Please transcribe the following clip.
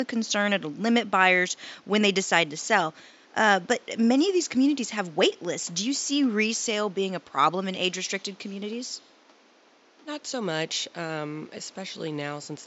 the concern it'll limit buyers when they decide to sell. Uh, but many of these communities have wait lists. Do you see resale being a problem in age-restricted communities? Not so much, um, especially now since the